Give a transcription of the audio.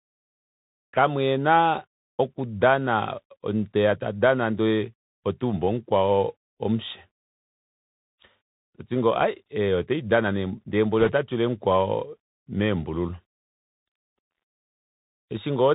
kamuna okudana omunu teya tadana ndee otaumbu mukwao omushe toti ngoo ai eyi otaidana nee ndee mboli ota twile mukwao meembululu eshi ngoo